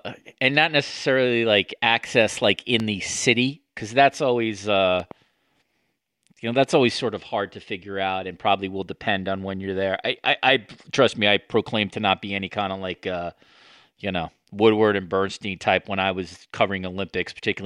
and not necessarily like access like in the city, because that's always uh, you know that's always sort of hard to figure out, and probably will depend on when you're there. I, I, I trust me, I proclaim to not be any kind of like uh, you know Woodward and Bernstein type when I was covering Olympics, particularly